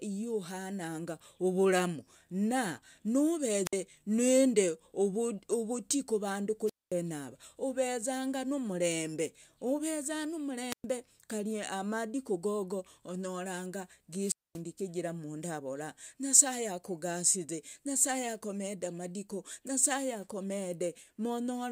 iye uhananga uvuramu na nuveye nindi uvutii kuvandu kuri avenava, ovezanga numurembe, uveza numurembe kari amadiku gogo onyoranga gisundi kigira umundu avora nyasaye akugasize, nyasaye akomede madiku, monyora